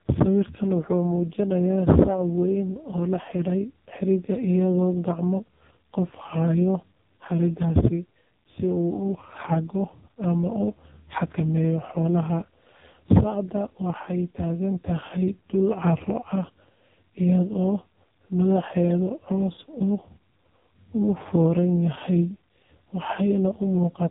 Sawirkan wuxuu muujinayaa sac weyn oo la xirtay xarig iyadoo gacmo qof hayo xariggaas si uu u hago ama u xakameeyo xoolaha. Sacda waxay taagan tahay dhul carro ah, iyadoo madaxeeda hoos u foorarsan yahay, waxayna u muuqataa